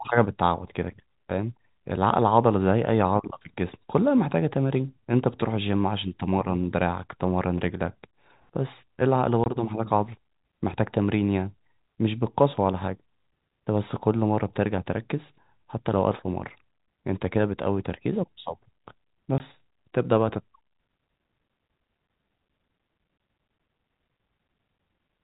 حاجه بالتعود كده كده فاهم العقل عضله زي اي عضله في الجسم كلها محتاجه تمارين انت بتروح الجيم عشان تمرن دراعك تمرن رجلك بس العقل برضه محتاج عضله محتاج تمرين يعني مش بالقسوه ولا حاجه انت بس كل مره بترجع تركز حتى لو الف مره انت كده بتقوي تركيزك وصبرك بس تبدا بقى